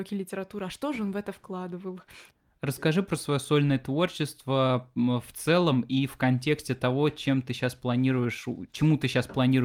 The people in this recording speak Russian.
уроке литературы, а что же он в это вкладывал? Расскажи про свое сольное творчество в целом и в контексте того, чем ты сейчас планируешь, чему ты сейчас планируешь